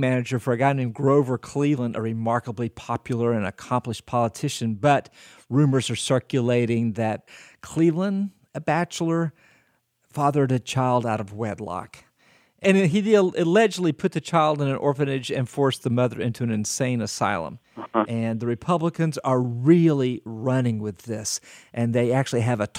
manager for a guy named Grover Cleveland, a remarkably popular and accomplished politician. But rumors are circulating that Cleveland, a bachelor, fathered a child out of wedlock. And he allegedly put the child in an orphanage and forced the mother into an insane asylum. Uh-huh. And the Republicans are really running with this. And they actually have a